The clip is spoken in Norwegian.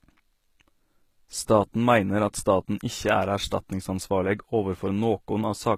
Staten meiner at staten ikkje er erstatningsansvarleg overfor nokon av